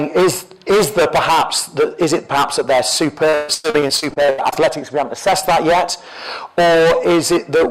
is, is, the perhaps, that is is it perhaps that they're superb at swimming and superb at athletics? We haven't assessed that yet. Or is it that